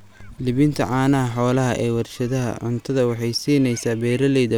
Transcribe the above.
Iibinta caanaha xoolaha ee warshadaha cuntada waxay siinaysaa beeralayda